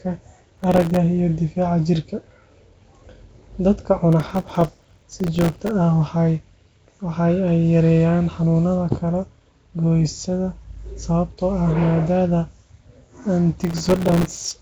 aragga iyo difaaca jirka. Dadka cuna xabxab si joogto ah waxa ay yareeyaan xanuunada kala-goysyada sababtoo ah maadada antioxidants